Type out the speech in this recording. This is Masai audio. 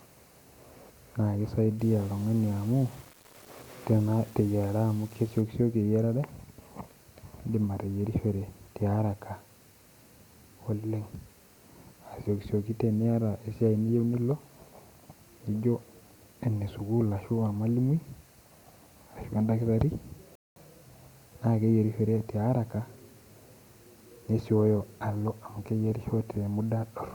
naa kisaidia oltung'ani amu, teyiarare amu kesiokisioki eyiarare, idim ateyierishore tiaraka oleng asiokisioki teniata esiai niyieu nilo, nijo ene sukuul ashua ormalimui, ashu edakitari, na keyierishore tiaraka, nesioyo alo amu keyierisho te muda dorrop